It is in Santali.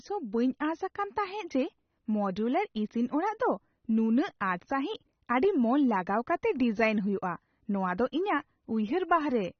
ᱛᱤᱥᱦᱚᱸ ᱵᱟᱹᱧ ᱟᱸᱥ ᱟᱠᱟᱱ ᱛᱟᱦᱮᱸ ᱡᱮ ᱢᱚᱰᱩᱞᱟᱨ ᱤᱥᱤᱱ ᱚᱲᱟᱜ ᱫᱚ ᱱᱩᱱᱟᱹᱜ ᱟᱸᱴ ᱥᱟᱹᱦᱤᱡ ᱟᱹᱰᱤ ᱢᱚᱱ ᱞᱟᱜᱟᱣ ᱠᱟᱛᱮ ᱰᱤᱡᱟᱭᱤᱱ ᱦᱩᱭᱩᱜᱼᱟ ! ᱱᱚᱶᱟ ᱫᱚ ᱤᱧᱟᱹᱜ ᱩᱭᱦᱟᱹᱨ ᱵᱟᱦᱚᱨᱮ ᱾